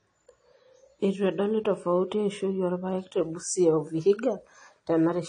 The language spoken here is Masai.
Eitu edoli tofauti eishoi oorpaek te Busia o Vihiga tena